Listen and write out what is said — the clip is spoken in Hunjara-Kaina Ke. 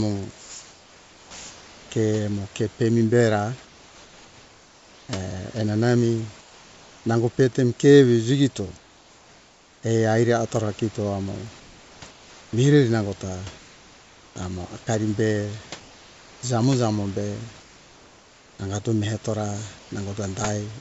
mo ke mo ke pemi bera e enanami nango petemi ke evi jigito e aire atora kito amo mireri nangota amo hakarim be